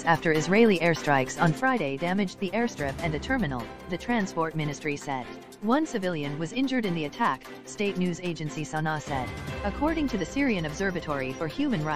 after Israeli airstrikes on Friday damaged the airstrip and a terminal, the transport ministry said. One civilian was injured in the attack, state news agency Sana said. According to the Syrian Observatory for Human